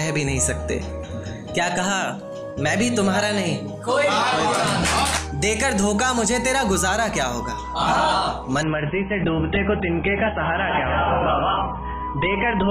रह भी नहीं सकते क्या कहा मैं भी तुम्हारा नहीं कोई देकर धोखा मुझे तेरा गुजारा क्या होगा मन मर्जी से डूबते को तिनके का सहारा क्या होगा देकर